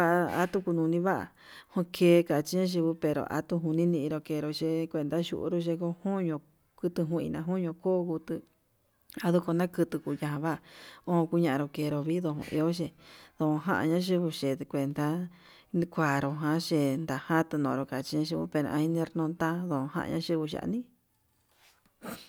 kua atuu kununi va'a njunke kachiyuu pero ayu nininro ke'e nuye'e kuenta nunru yeko'o juño kutu juina kuño'o ko'o ngutu janduu kuñakutu kuña'a va'a, ondoñanro kenro viduo keuye ndojana yinguye kuenta kuaro ján ye'e entajar ndunu kachechu uun pero enduntanduu ndujaña yinguu yanii.